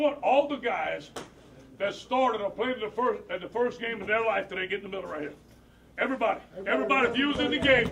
want all the guys that started or played the first at the first game of their life today get in the middle right here. Everybody, everybody, if you was in the game